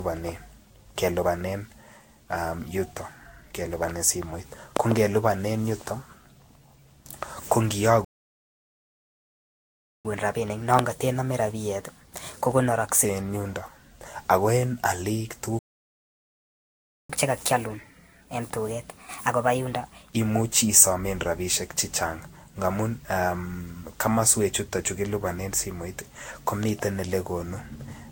kiliponen kelipanen simoit ko ngelipanen yuton ngiyokun rapinik non katenome rapinik koliponokse en yundo ako en aliik tuguk chekokyoldeon en tuket imuchi isomen rapisiek chechang ' amun komoswek chutok chu kiliponen simoit kotkokonin